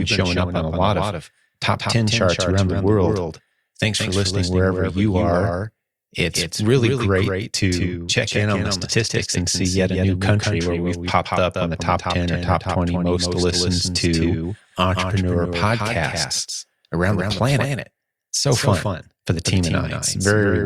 been showing up on a lot of top 10 charts around the world. Thanks for listening wherever you are. It's really great to check in on the statistics and see yet a new country where we've popped up on the top 10 or top 20 most listens to entrepreneur podcasts around the planet. so fun for the team and I. It's very